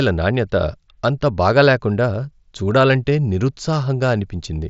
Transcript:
నాణ్యత అంత బాగా లేకుండా, చూడాలంటే నిరుత్సాహంగా అనిపించింది.